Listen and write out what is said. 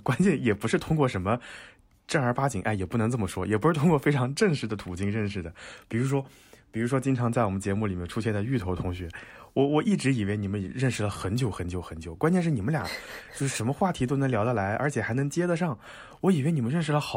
关键也不是通过什么正儿八经，哎，也不能这么说，也不是通过非常正式的途径认识的。比如说，比如说经常在我们节目里面出现的芋头同学，我我一直以为你们认识了很久很久很久，关键是你们俩就是什么话题都能聊得来，而且还能接得上，我以为你们认识了